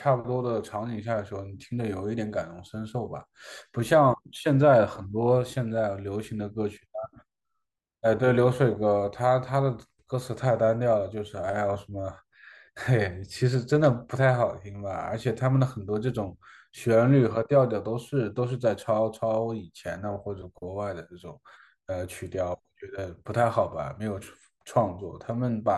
差不多的场景下的时候，你听着有一点感同身受吧，不像现在很多现在流行的歌曲。哎，对，流水歌，他他的歌词太单调了，就是哎呀什么，嘿，其实真的不太好听吧。而且他们的很多这种旋律和调调都是都是在抄抄以前的或者国外的这种呃曲调，我觉得不太好吧，没有创创作。他们把